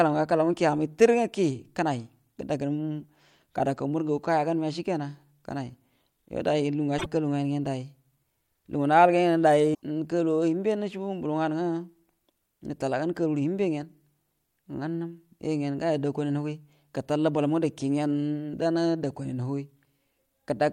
gakəlam ngwə kiə amay tər ngwə kie, kənay, tunda kənam, gadakaul mur ngagu kay’agan məa shikenan nga lugu ngwə kalu nganə gyen diey, lugu ngə nagal gay gyen day nə cəabu mbulu nganə ngwə nətalagəan kalu rə hiembe gyen, ngwə nhəm yuoyu gyen ngawo ndakauniyan huigəi, gətəallə mbələm gərə kie gyn, da a dakauniyan huigui, gədakau